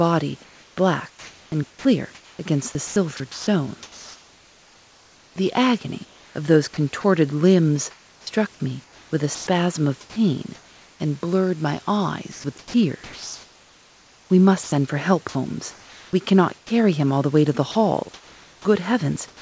body, black and clear against the silvered stones. The agony of those contorted limbs struck me with a spasm of pain and blurred my eyes with tears. We must send for help, Holmes. We cannot carry him all the way to the hall. Good heavens,